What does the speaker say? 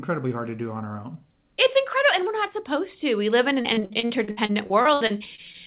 incredibly hard to do on our own it's incredible and we're not supposed to we live in an, an interdependent world and